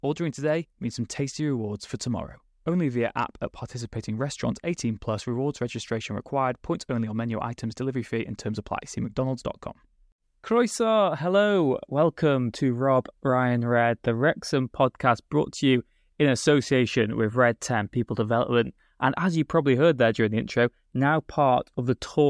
ordering today means some tasty rewards for tomorrow. Only via app at participating restaurants. 18 plus. Rewards registration required. Points only on menu items. Delivery fee and terms apply. See McDonald's.com. Croissant. Hello. Welcome to Rob Ryan Red, the Wrexham podcast, brought to you in association with Red 10 People Development. And as you probably heard there during the intro, now part of the Talk